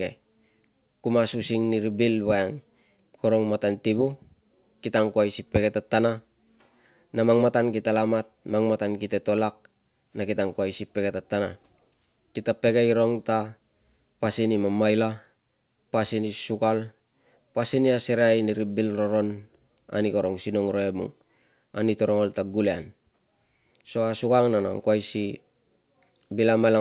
ke. Ku mas using ni ri bil woiang karong matan tivu kita angkuai si pege tatana na mang matan kitala mat na mang matan kite to lak na kite angkuai si pege tatana. Kite pege irong ta pasin i mamaila, pasin i sukal, pasin i asereai ni ri bil roron ani karong sinong ro emung ani tarong ol ta gule an. So asuang na no angkuai si vil amalangas